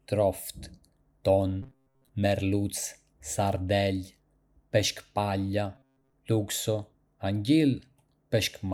troftë, ton, merluz, sardele, peshk palla, lukso, angjillë dhe peshk macë. Çdo peshk ka habitat dhe karakteristika